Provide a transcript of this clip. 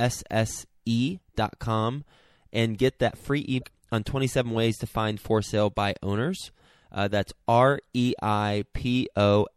S S E dot com, and get that free ebook on 27 ways to find for sale by owners. Uh, that's R E I P O